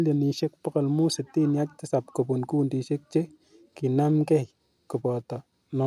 millionishek 567 kopun kundishek che kinamgei kopoto notok.